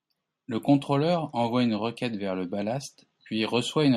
Le contrôleur envoie une requête vers le ballast, puis reçoit une